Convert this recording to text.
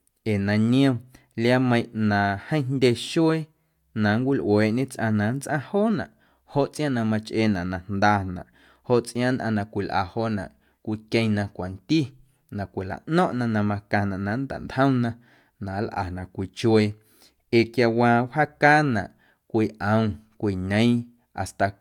ee na niom liaameiⁿꞌ na jeeⁿ jndye xuee na nncwilꞌueeꞌñe tsꞌaⁿ na nntsꞌaⁿ joonaꞌ joꞌ tsꞌiaaⁿꞌ na machꞌeenaꞌ na jndanaꞌ joꞌ tsꞌiaaⁿꞌ nnꞌaⁿ na cwilꞌa joonaꞌ cwiqueⁿna cwanti na cwilaꞌno̱ⁿꞌna na macaⁿnaꞌ na nntantjomna na nlꞌana cwii chuee ee quiawaa wjaacaanaꞌ cwii ꞌom cwii ñeeⁿ hasta